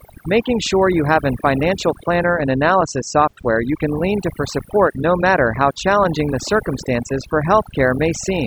making sure you have an financial planner and analysis software you can lean to for support no matter how challenging the circumstances for healthcare may seem.